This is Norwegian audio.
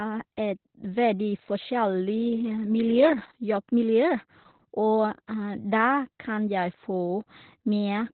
et veldig forskjellig miljø jobbmiljø, og der kan jeg få mer